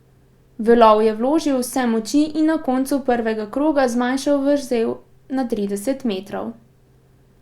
V lov je vložil vse moči in na koncu prvega kroga zmanjšal vrzel na trideset metrov.